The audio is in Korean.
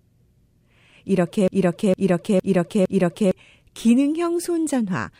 이렇게 기능형 손전화,